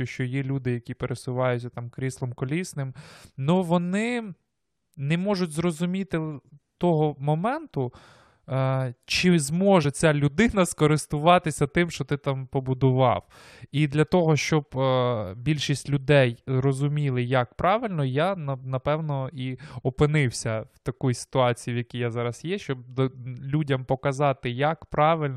що є люди, які пересуваються там кріслом колісним, але вони не можуть зрозуміти того моменту, чи зможе ця людина скористуватися тим, що ти там побудував? І для того, щоб е, більшість людей розуміли, як правильно, я напевно і опинився в такій ситуації, в якій я зараз є, щоб людям показати, як правильно